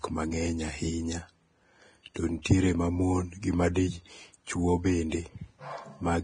mang'eny ahinya. To nitiere ma mon gi madichuo bende ma